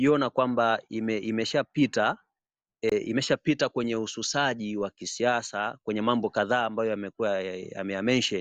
kujiona kwamba ime, imeshapita e, imeshapita kwenye ususaji wa kisiasa kwenye mambo kadhaa ambayo yamekuwa ameyamensheni